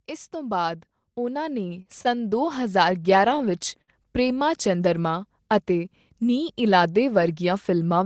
ਇਸ ਤੋਂ ਬਾਅਦ ਉਹਨਾਂ ਨੇ ਸੰਨ ਦੋ ਹਜ਼ਾਰ ਗਿਆਰਾਂ ਵਿੱਚ 'ਪ੍ਰੇਮਾ ਚੰਦਰਮਾ' ਅਤੇ 'ਨੀ ਇਲਾਧੇ' ਵਰਗੀਆਂ ਫ਼ਿਲਮਾਂ